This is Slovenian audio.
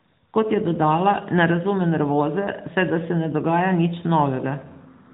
Kot je dodala, ne razume nervoze, saj da se ne dogaja nič novega.